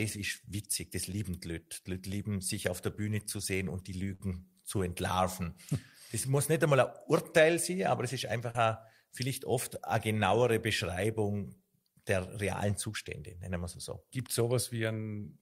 das ist witzig, das lieben die Leute. Die Leute lieben, sich auf der Bühne zu sehen und die Lügen zu entlarven. Das muss nicht einmal ein Urteil sein, aber es ist einfach eine, vielleicht oft eine genauere Beschreibung der realen Zustände, nennen wir es so. Gibt es sowas wie einen